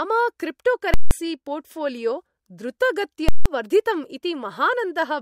मम cryptocurrency portfolio द्रुतगत्या वर्धितम् इति महानन्दः